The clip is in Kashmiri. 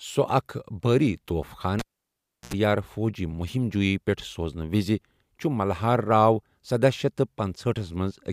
سو اکھ بھٲری توف خانہٕ گوالِیار فوجی مُہم جوُیی پیٹھ سوزنہٕ وِزِ چھُ ملہار راو سدہَ شیتھ تہٕ پنژہأٹھس منز